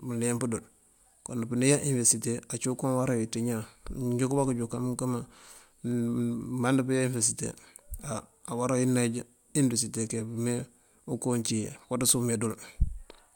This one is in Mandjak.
leempëdul. Kon pëñiaj uniwerësite aciko uwarawi di ñáan jukëba pëjuk, amëkëma mbandëba pëya uniwerësite haam awara pëniaj uniwerësite, pëmeko unciwi pëwatës ume dul.